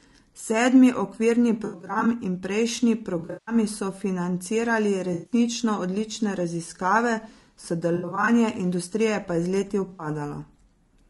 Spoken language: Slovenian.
Sedmi okvirni program in prejšnji programi so financirali resnično odlične raziskave, sodelovanje industrije pa je z leti upadalo.